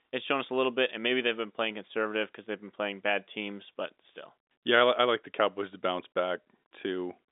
It's shown us a little bit, and maybe they've been playing conservative because they've been playing bad teams, but still. Yeah, I, I like the Cowboys to bounce back too.